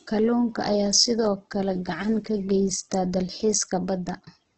Kalluunka ayaa sidoo kale gacan ka geysta dalxiiska badda.